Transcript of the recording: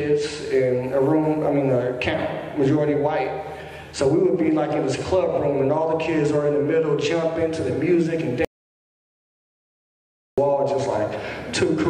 kids in a room, I mean, a camp, majority white. So we would be like in this club room, and all the kids are in the middle, jumping to the music and wall, just like too